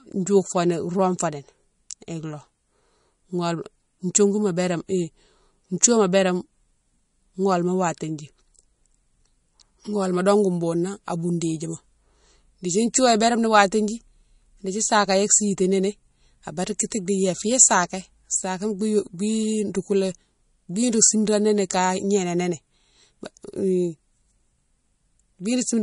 djoufoni rome fonini ilo gholma, thiougouma birane hi thiouwama birane gholma watédji, gholma dongou bouna abou dédjilma dékdi thiouwa bérane watédji, dékdi saké yé sitinini a badatiti ya fiyé saké, saké bi yo, bi nro koulé, bi nro simranini ka gnénanini bi nro